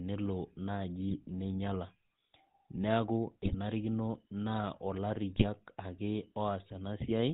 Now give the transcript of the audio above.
tenelo naji ninyala. Neeku enarikono naa olarriyiak ake oas enasiai,